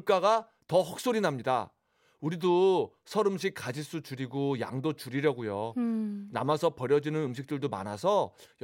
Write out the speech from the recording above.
물가가 더 헉소리 납니다. 우리도 설 음식 가짓수 줄이고 양도 줄이려고요. 음. 남아서 버려지는 음식들도 많아서